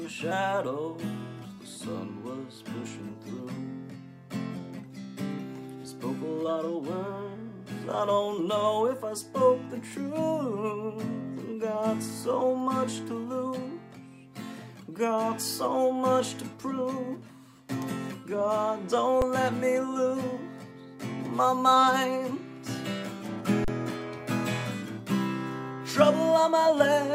shadows. The sun was pushing through. I spoke a lot of words. I don't know if I spoke the truth. Got so much to lose. Got so much to prove. God, don't let me lose my mind. Trouble on my